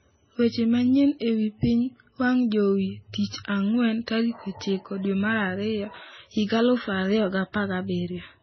Weche Manyien e Wi Piny wang jowi tich Ang'wen 09.02.2017